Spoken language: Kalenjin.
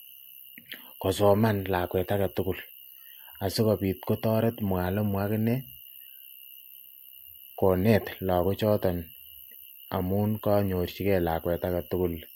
kosoman lakwet aketukul asikobit kotoret mwalimu akinee konet lokochoton amun konyorchike lakwet aketukul